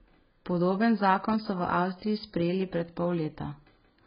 Podoben zakon so v Avstriji sprejeli pred pol leta.